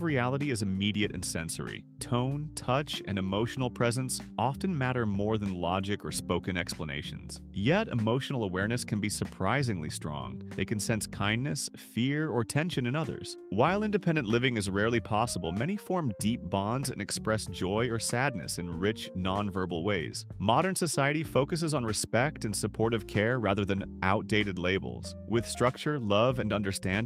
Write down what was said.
reality is immediate and sensory. Tone, touch, and emotional presence thoughts often matter more than logic or spoken explanations. Yet, emotional awareness can be surprisingly strong. They can sense kindness, fear, or tension in others. While independent living is rarely possible, many form deep bonds and express joy or sadness in rich, nonverbal ways. Modern society focuses on respect and supportive care rather than outdated labels. With structure, love, and understanding,